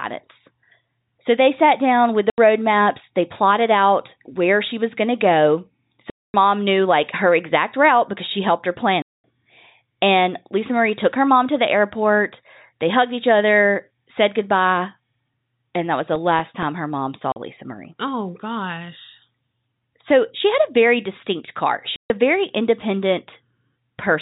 guidance. So they sat down with the roadmaps. They plotted out where she was going to go. So mom knew like her exact route because she helped her plan And Lisa Marie took her mom to the airport. They hugged each other, said goodbye. And that was the last time her mom saw Lisa Marie. Oh, gosh. So she had a very distinct car. She's a very independent